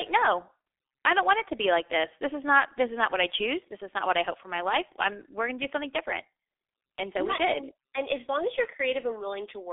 like, no, I don't want it to be like this. This is not this is not what I choose. This is not what I hope for my life. I'm we're going to do something different. And so yeah, we did and as long as you're creative and willing to